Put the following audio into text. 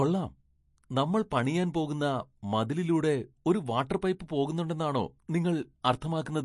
കൊള്ളാം, നമ്മൾ പണിയാൻ പോകുന്ന മതിലിലൂടെ ഒരു വാട്ടർ പൈപ്പ് പോകുന്നുണ്ടെന്നാണോ നിങ്ങൾ അർത്ഥമാക്കുന്നത്?